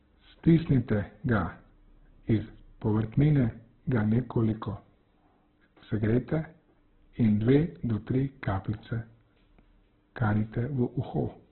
Stisnite ga iz povrtnine, ga nekoliko segrejte in dve do tri kapljice kanite v uho.